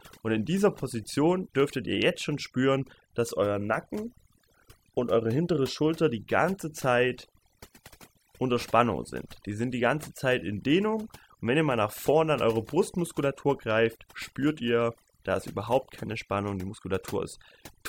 und in dieser Position dürftet ihr jetzt schon spüren, dass euer Nacken und eure hintere Schulter die ganze Zeit unter Spannung sind. Die sind die ganze Zeit in Dehnung und wenn ihr mal nach vorne an eure Brustmuskulatur greift, spürt ihr, da ist überhaupt keine Spannung, die Muskulatur ist